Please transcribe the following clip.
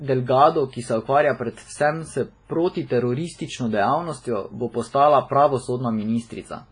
Delgado, ki se ukvarja predvsem s protiteroristično dejavnostjo, bo postala pravosodna ministrica.